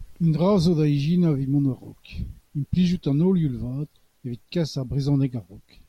Un dra a zo da ijinañ evit mont war-raok : implijout an holl youl vat zo evit kas ar brezhoneg war-raok.